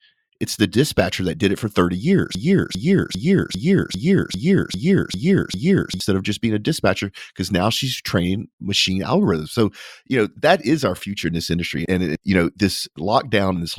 it's the dispatcher that did it for 30 years, instead of just being a dispatcher because now she's training machine algorithms. So, you know, that is our future in this industry. And, it, you know, this lockdown and this